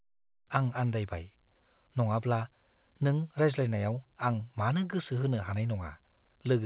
दि आं आन्दायबाय, नङाब्ला, नों रायज्लायनायाव आं मानो गोसो होनो हानाय नङा? (लोगो